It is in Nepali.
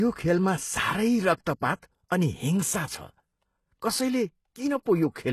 यो खेलमा साह्रै रक्तपात अनि हिंसा छ। कसैले किन पो यो